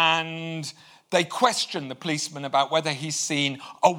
And they question the policeman about whether he's seen a